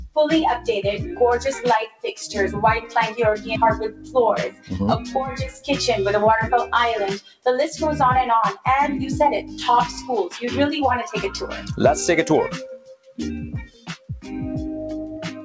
fully updated, gorgeous light fixtures, white plank European hardwood floors, mm -hmm. a mm-hmm. gorgeous kitchen with a waterfall island. The list goes on and on. And you said it, top schools. You really want to take a tour. Let's take a tour.